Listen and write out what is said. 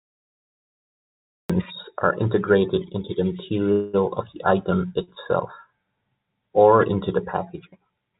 Taggants are integrated into the material of the item itself or into the packaging.